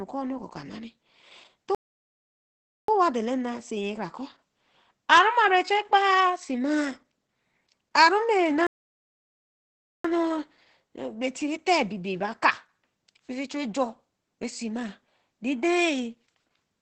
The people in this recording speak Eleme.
anuki ni. wa nara. Aru ma nanu. bae ba kai jo rai sima.